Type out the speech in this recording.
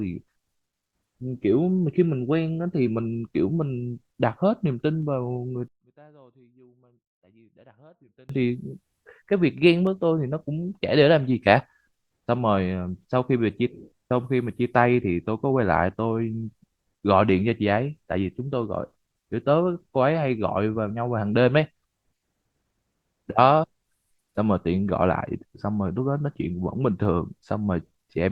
thì kiểu khi mình quen á thì mình kiểu mình đặt hết niềm tin vào người người ta rồi thì dù mà tại vì đã đặt hết niềm tin thì cái việc ghen với tôi thì nó cũng chả để làm gì cả xong rồi ờ, sau khi mà chia sau khi mà chia tay thì tôi có quay lại tôi gọi điện cho chị ấy tại vì chúng tôi gọi kiểu tớ với cô ấy hay gọi vào nhau vào hàng đêm ấy đó xong rồi tiện gọi lại xong rồi lúc đó nói chuyện vẫn bình thường xong rồi chị ấy